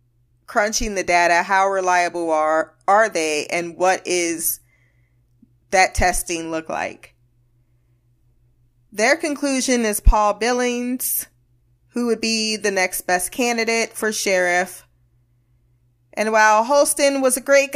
crunching the data, how reliable are are they and what is that testing look like? Their conclusion is Paul Billings, who would be the next best candidate for sheriff. And while Holston was a great